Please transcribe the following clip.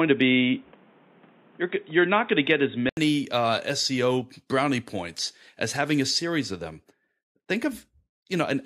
to be you're you're not going to get as many uh, SEO brownie points as having a series of them. Think of you know in